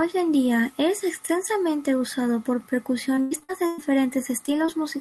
en día es extensamente usado por percusionistas de diferentes estilos